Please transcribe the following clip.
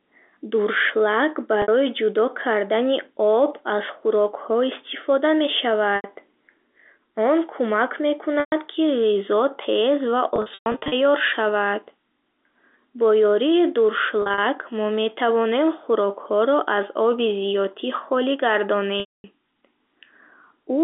Дуршлаг барои ҷудо кардани об аз хӯрокҳо истифода мешавад. Он кӯмак мекунад, ки ғизо тез ва осон тайёр шавад. Бо ёрии дуршлаг мо метавонем хӯрокҳоро аз оби зиетӣ холӣ гардонем.